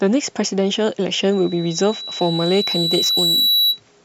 the next Presidential Election will be reserved for Malay candidates only